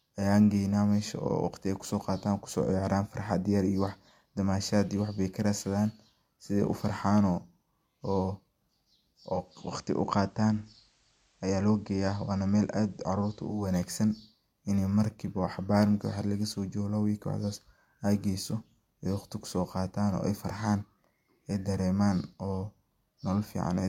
ayaan geynaa meesha oo waqti ay kusoo qataan, kusoo ciyaraan ,farxad yar iyo damashaad iyo wax bey ka radsadaan si ay u farxaan oo waqti u qataan ayaa loo geyaa waana meel aad carrurta ugu wanaagsan, ini marki bo cabbaar wax yar lagasoo joogo lawa week wax saas eh aad geyso oo waqti ay kusoo qataan ay farxaan, ay daremaan oo nolo fiican ay